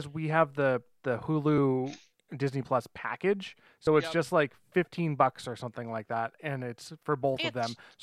we have the the Hulu Disney Plus package, so it's yep. just like fifteen bucks or something like that, and it's for both it's, of them. So